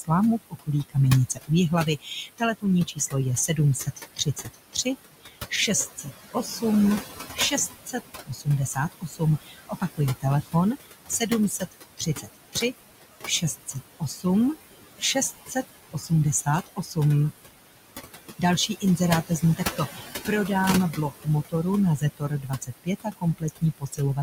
slámu v okolí kamenice u Jihlavy. Telefonní číslo je 730 603 608 688. Opakuji telefon 733 608 688. Další inzerát zní takto. Prodám blok motoru na Zetor 25 a kompletní posilovač